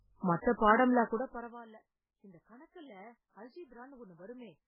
மத்த பாடம்லாம் கூட பரவால்ல, இந்த கணக்குல அல்ஜீப்ரான்னு ஒண்ணு வருமே,